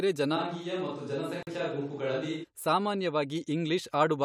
ಜನಾಂಗೀಯ ಮತ್ತು ಜನಸಂಖ್ಯಾ ಗುಂಪುಗಳಲ್ಲಿ ಸಾಮಾನ್ಯವಾಗಿ ಇಂಗ್ಲಿಷ್